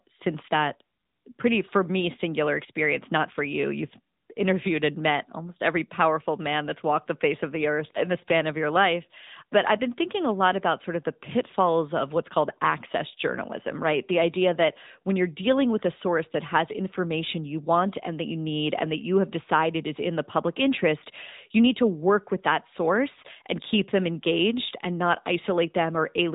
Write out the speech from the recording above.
since that pretty for me singular experience, not for you. You've interviewed and met almost every powerful man that's walked the face of the earth in the span of your life. But I've been thinking a lot about sort of the pitfalls of what's called access journalism, right? The idea that when you're dealing with a source that has information you want and that you need and that you have decided is in the public interest, you need to work with that source and keep them engaged and not isolate them or